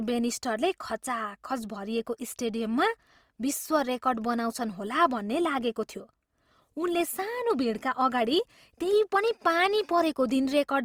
बेनिस्टरले खचाखच भरिएको स्टेडियममा विश्व रेकर्ड बनाउँछन् होला भन्ने लागेको थियो। उनले सानो भिडका अगाडि, त्यै पनि पानी परेको दिन रेकर्ड